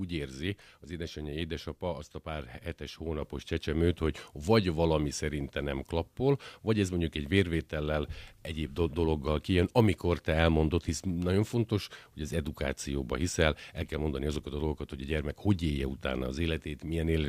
úgy érzi az édesanyja, édesapa azt a pár hetes hónapos csecsemőt, hogy vagy valami szerinte nem klappol, vagy ez mondjuk egy vérvétellel, egyéb do- dologgal kijön, amikor te elmondod, hisz nagyon fontos, hogy az edukációba hiszel, el kell mondani azokat a dolgokat, hogy a gyermek hogy élje utána az életét, milyen